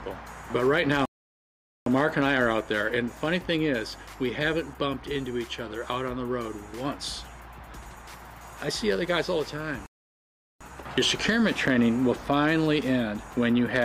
But right now, Mark and I are out there, and the funny thing is, we haven't bumped into each other out on the road once. I see other guys all the time. Your securement training will finally end when you have